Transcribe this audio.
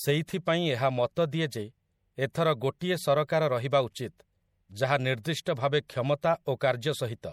ସେଇଥିପାଇଁ ଏହା ମତ ଦିଏ ଯେ ଏଥର ଗୋଟିଏ ସରକାର ରହିବା ଉଚିତ୍ ଯାହା ନିର୍ଦ୍ଦିଷ୍ଟ ଭାବେ କ୍ଷମତା ଓ କାର୍ଯ୍ୟ ସହିତ ।